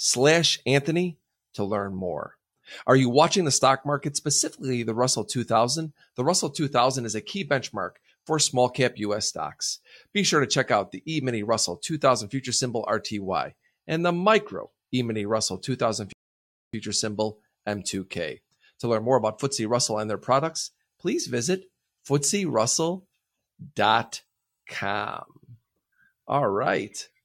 slash Anthony to learn more. Are you watching the stock market, specifically the Russell 2000? The Russell 2000 is a key benchmark for small cap US stocks. Be sure to check out the E Mini Russell 2000 future symbol RTY and the micro E Mini Russell 2000 future symbol M2K. To learn more about FTSE Russell and their products, please visit FTSERussell.com. All right.